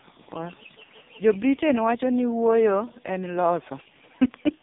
Jo-Britain wacho ni ‘wuoyo en loso’.